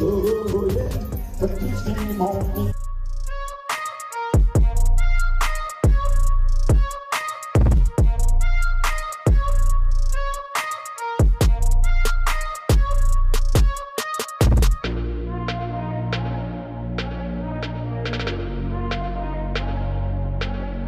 Oh, yeah. But you see more